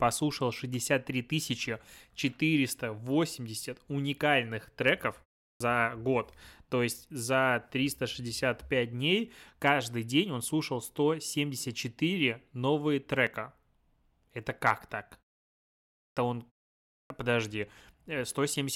послушал 63 480 уникальных треков за год. То есть за 365 дней каждый день он слушал 174 новые трека. Это как так? Это он... подожди. 174